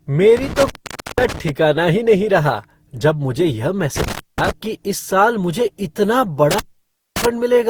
मेरी ठिकाना ही नहीं रहा जब मुझे यह मैसेज कि इस साल मुझे इतना बड़ा रिफ़ंड मिलेगा।